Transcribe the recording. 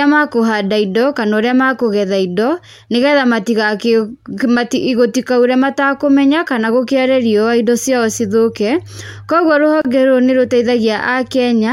makũhanda indo kana ũrĩa makũgetha indo nĩ getha gũtikaure matakũmenya kana gũkĩare riũa indo ciao cithũke. Kũguo rũhonge rũrũ nĩ rũteithagia Akenya